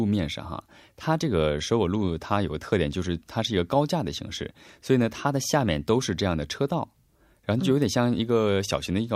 面上哈，它这个首尔路它有个特点就是它是一个高架的形式，所以呢，它的下面都是这样的车道。然后就有点像一个小型的一个